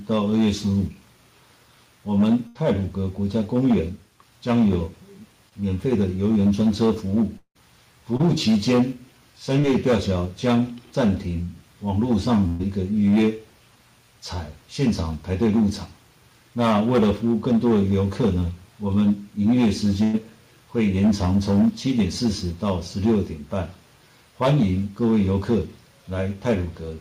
到二月十五，我们太鲁阁国家公园将有免费的游园专车服务。服务期间，三月吊桥将暂停网络上的一个预约，采现场排队入场。那为了服务更多的游客呢，我们营业时间会延长，从七点四十到十六点半。欢迎各位游客来泰鲁阁